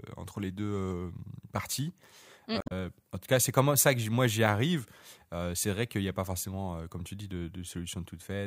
entre les deux parties. Mm. Euh, en tout cas, c'est comme ça que moi j'y arrive. Euh, c'est vrai qu'il n'y a pas forcément, euh, comme tu dis, de, de solution toute faite